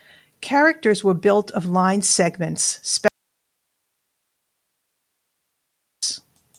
Characters were built of line segments specified